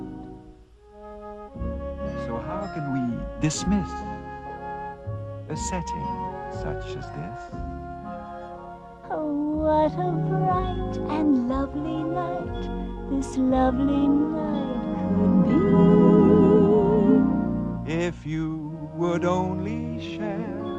dismiss a setting such as this. Oh, what a bright and lovely night this lovely night could be. If you would only share